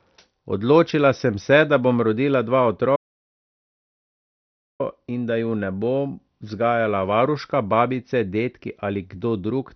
Odločila sem se, da bom rodila dva otroka in da ju ne bo vzgajala varuška, babice, dedki ali kdo drug,